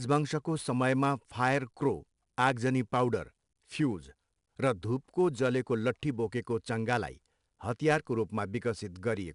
राजवंशको समयमा fire crow, आगजनी powder, fuse, र धुपको जलेको लठ्ठी बोकेको चङ्गालाई हतियारको रूपमा विकसित गरिएको